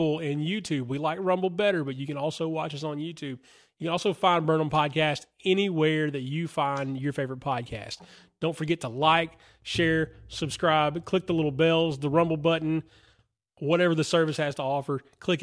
and YouTube. We like Rumble better, but you can also watch us on YouTube. You can also find Burnham Podcast anywhere that you find your favorite podcast. Don't forget to like, share, subscribe, click the little bells, the Rumble button, whatever the service has to offer. Click